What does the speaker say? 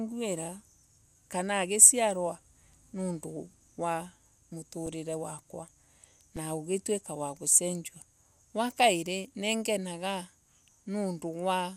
akinguira kana agiaciarwa niundu wa muturire wakwa. na ugituika wa gusenjua. Wa kairi ningenaga niundu wa